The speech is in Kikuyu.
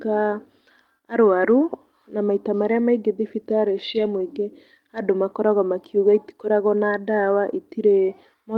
arũaru. Na maita marĩa maingĩ thibitarĩ cia muingĩ andũ makoragwo makiuga itikoragwo na ndawa, itirĩ